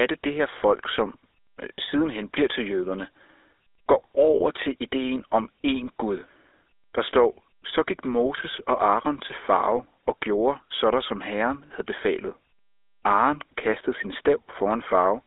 det det her folk, som øh, sidenhen bliver til jøderne, går over til ideen om én Gud. Der står, så gik Moses og Aaron til farve og gjorde der som Herren havde befalet. Aaron kastede sin stav foran farve